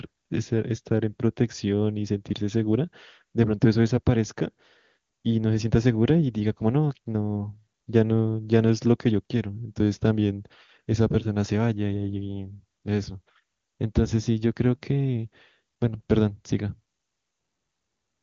de ser- estar en protección y sentirse segura, de pronto eso desaparezca y no se sienta segura y diga como no, aquí no, ya no, ya no es lo que yo quiero. Entonces también esa persona se vaya y ahí eso. Entonces sí, yo creo que, bueno, perdón, siga.